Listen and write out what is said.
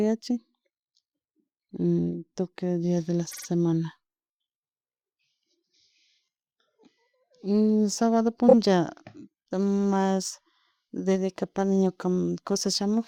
yachin tukuy dias de la semana sabado punlla, mas dedicapani ñuka kusa shamuji